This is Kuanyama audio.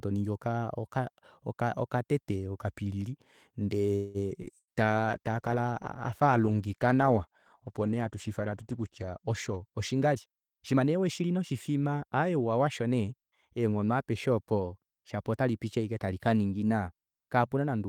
afa okatete okapilili ndee takala afa alungika nawa osho nee hatu shuufana kutya osho oshingali shima nee weshili noshifima aaye ouwa washo nee eenghono apeshe oopo shapo otalipiti ashike talikaningina kapena nande